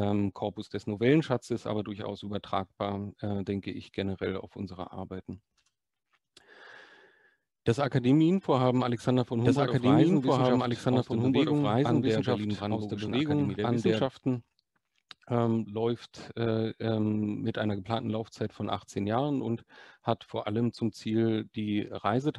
ähm, Korpus des Novellenschatzes, aber durchaus übertragbar, äh, denke ich, generell auf unsere Arbeiten. Das Akademienvorhaben Alexander von Humboldt auf Reisen, Wissenschaft aus der Bewegung an der Berlin-Brandenburgischen Akademie der Wissenschaften ähm, läuft äh, ähm, mit einer geplanten Laufzeit von 18 Jahren und hat vor allem zum Ziel, die